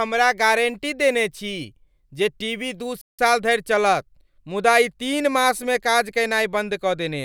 हमरा गारण्टी देने छी जे टीवी दू साल धरि चलत मुदा ई तीन मासमे काज कयनाय बन्द कऽ देने